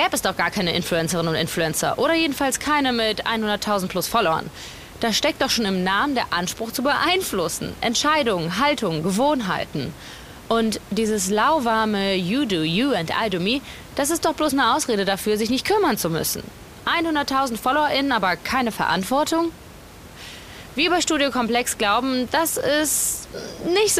es doch gar keine Influencerinnen und Influencer oder jedenfalls keine mit 100.000 plus Followern. Da steckt doch schon im Namen der Anspruch zu beeinflussen. Entscheidungen, Haltung, Gewohnheiten. Und dieses lauwarme You do you and I do me, das ist doch bloß eine Ausrede dafür, sich nicht kümmern zu müssen. 100.000 FollowerInnen, aber keine Verantwortung? Wir bei Studio Komplex glauben, das ist nicht so